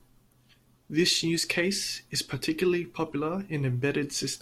This use case is particularly popular in embedded